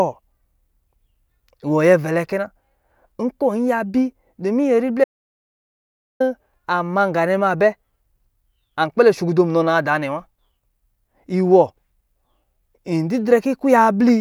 bɔɔ, wɔ nyɛvɛlɛ kɛ na. Nkɔ̄ ɔ̄ inyiya bi, dɔmin nyɛra blɛ kɔ̄ an ma gā nɛ ma bɛ, an kpɛlɛ shogudo munɔ naa daa nɛ wa. Iwɔ, in didrɛ kɔ̄ kuya abli